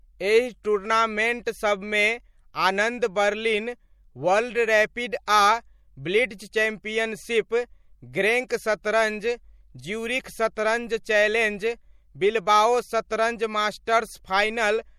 एहि टूर्नामेण्ट सबमे Anand Berlin world rapid आ ब्लिट्ज चैंपियनशिप, ग्रेंङ्क शतरञ्ज, ज्यूरिख शतरञ्ज चैलेञ्ज, बिलबाओ शतरञ्ज मास्टर्स फाइनल,